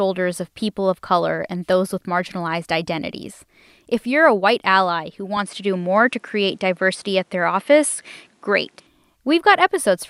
shoulders of people of color and those with marginalized identities. If you're a white ally who wants to do more to create diversity at their office, great. We've got episodes for